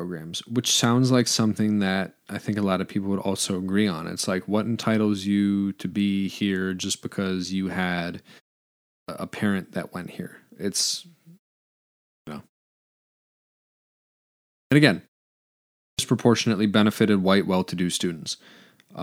programs, which sounds like something that I think a lot of people would also agree on. It's like what entitles you to be here just because you had a, parent that went here. It's, you know. And again, disproportionately benefited white, well to do students.